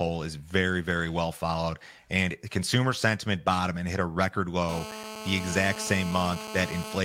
poll is very, very well followed, and consumer sentiment bottomed and hit a record low the exact same month that inflation